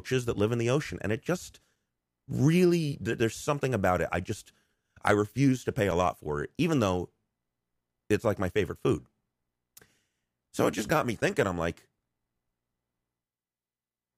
roaches that live in the ocean and it just really there's something about it I just I refuse to pay a lot for it even though it's like my favorite food so it just got me thinking I'm like